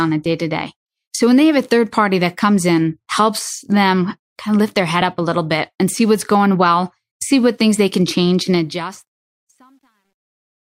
on a day to day. So when they have a third party that comes in, helps them kind of lift their head up a little bit and see what's going well see what things they can change and adjust. Sometimes, just as